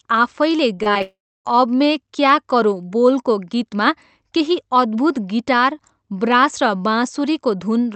आफैले गाएको 'अब में क्या करुं' बोलको गीतमा केही अद्भूत गिटार, ब्रास र बाँसुरीको धुन